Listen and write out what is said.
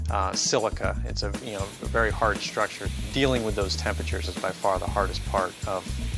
uh, silica. It's a, you know, a very hard structure. Dealing with those temperatures is by far the hardest part of